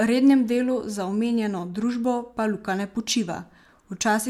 "rednem" delu za omenjeno družbo pa Luka ne počiva: "Včasih